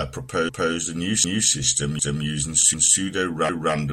proposed a new system using pseudo-random